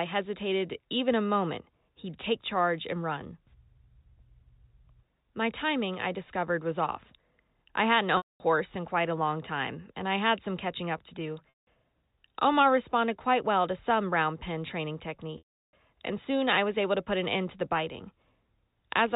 hesitated even a moment, he'd take charge and run. My timing, I discovered, was off. I hadn't owned horse in quite a long time, and I had some catching up to do. Omar responded quite well to some round pen training techniques, and soon I was able to put an end to the biting. As